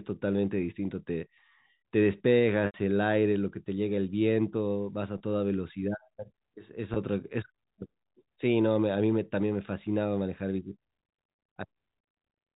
totalmente distinto. Te, te despegas, el aire, lo que te llega el viento, vas a toda velocidad. Es, es otra es, sí, no, me- a mí me, también me fascinaba manejar bici.